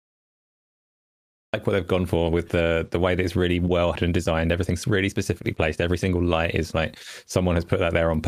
like what they've gone for with the the way that it's really well and designed. Everything's really specifically placed. Every single light is like someone has put that there on